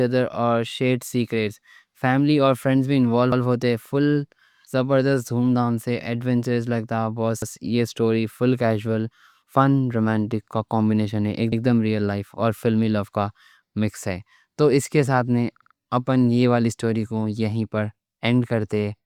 اَدر اور شیئرڈ سیکریٹس. فیملی اور فرینڈز بھی انوالو ہوتے، فل زبردست دھوم دھام سے ایڈونچرز. لگتا بوس، یہ سٹوری فل کیژول فن، رومانٹک کا کمبینیشن ہے. ایک دم ریئل لائف اور فلمی لو کا مکس ہے. تو اس کے ساتھ نے اپن یہ والی سٹوری کو یہیں پر اینڈ کرتے.